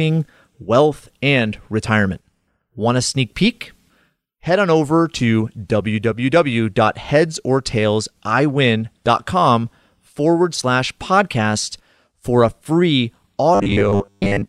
wealth, and retirement. Want a sneak peek? Head on over to www.headsortailsiwin.com forward slash podcast for a free audio and